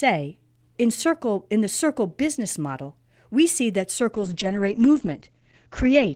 say, in, circle, in the circle business model, we see that circles generate movement, create